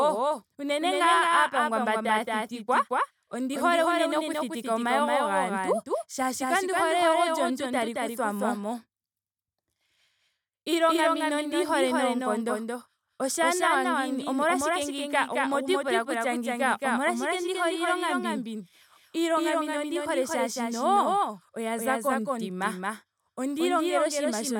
yomayego. unene ngaa aapangwa mba taa thitikwa. ondi hole unene okuthitika omayego gaantu molwaashoka kandi hole eyego lyomuntu tali kuthwamo. Iilonga mbino ondiyi hole noonkondo. oshaanawa ngiini? Omolwashike gumwe ota ipula kutya ngiika omolwashike ndi hole iilonga mbika? Iilonga mbika ondiyi hole molwaashoka oyaza komutima. Onda ilongela oshinima